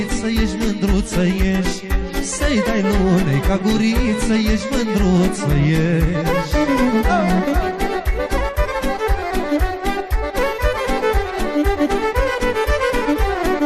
ești mândruță, ești să-i dai lunei ca guriță Ești mândruță, ești